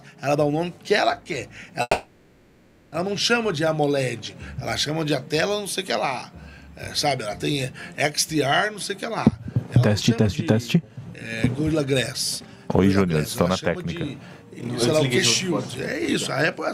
ela dá o nome que ela quer. Ela não chama de AMOLED, ela chama de a tela não sei o que lá. É, sabe, ela tem XDR não sei o que lá. Ela teste, teste, de, teste. É, Gorilla Glass. Oi, Júnior, estão na técnica. De, sei lá, o que shield. É isso, a Apple é